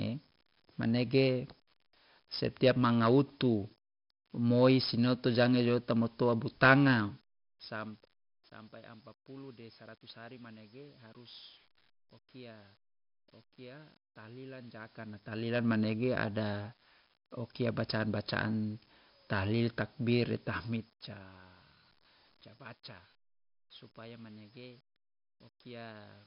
manege setiap manga utu moi, sinoto, jange, joata, motoa, butanga sam- sampe ampa puluh de saratus hari manege harus o kia o kia tahlilan ja akana, tahlilan manege ada o kia bacaan bacaan tahlil, takbir de tahmid ja ja baca, supaya manege o kia